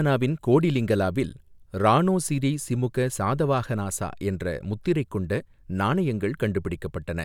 கோடிலிங்கலாவில், "ராணோ ஸிரி சிமுக சாதவாஹனாஸா" என்ற முத்திரைக் கொண்ட நாணயங்கள் கண்டுபிடிக்கப்பட்டன.